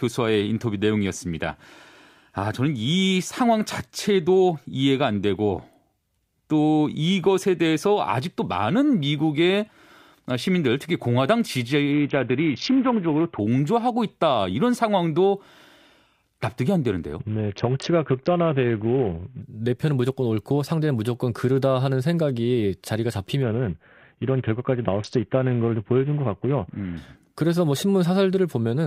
교수와의 인터뷰 내용이었습니다. 아, 저는 이 상황 자체도 이해가 안 되고 또 이것에 대해서 아직도 많은 미국의 시민들 특히 공화당 지지자들이 심정적으로 동조하고 있다. 이런 상황도 납득이 안 되는데요. 네, 정치가 극단화되고 내 편은 무조건 옳고 상대는 무조건 그르다 하는 생각이 자리가 잡히면은 이런 결과까지 나올 수도 있다는 걸좀 보여준 것 같고요. 음. 그래서 뭐 신문 사설들을 보면은